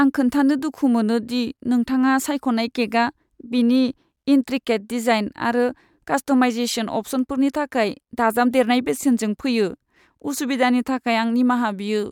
आं खोन्थानो दुखु मोनो दि नोंथाङा सायख'नाय केकआ बिनि इन्ट्रिकेट डिजाइन आरो कास्टमाइजेशन अप्शनफोरनि थाखाय दाजाबदेरनाय बेसेनजों फैयो। उसुबिदानि थाखाय आं निमाहा बियो!